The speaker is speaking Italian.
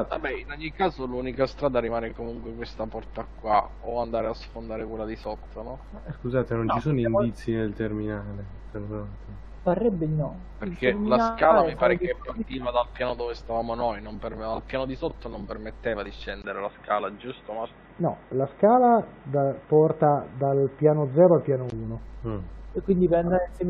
Vabbè, in ogni caso l'unica strada rimane comunque questa porta qua o andare a sfondare quella di sotto, no? Eh, scusate, non no, ci sono indizi nel terminale, perdonate. Parrebbe no. Perché la scala mi pare che partiva dal piano dove stavamo noi, non permetteva, al piano di sotto non permetteva di scendere la scala, giusto? Mast? No, la scala da, porta dal piano 0 al piano 1. Mm. E quindi per andare al